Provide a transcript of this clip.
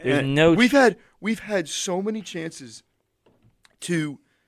There's no. We've had we've had so many chances to